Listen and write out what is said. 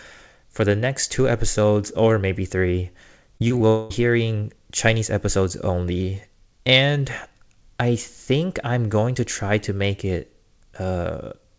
for the next two episodes, or maybe three, you will hearing Chinese episodes only. And I think I'm going to try to make it uh,